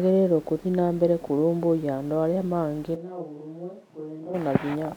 Tũagĩrĩirwo gũthiĩ nambere kũrũmbũiya andũ arĩa angĩ na ũrũmwe, wendo na hinya.